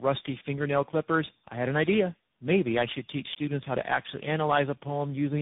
rusty fingernail clippers, I had an idea. Maybe I should teach students how to actually analyze a poem using